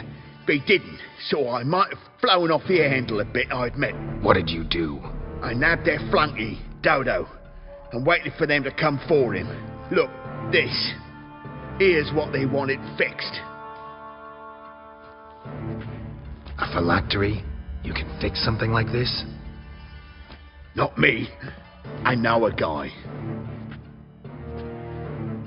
he didn't, so I might have flown off the handle a bit, I admit. What did you do? I nabbed their flunky, Dudu, and waited for them to come for him. Look, this. Here's what they wanted fixed. A phylactery? You can fix something like this? Not me. I know a guy.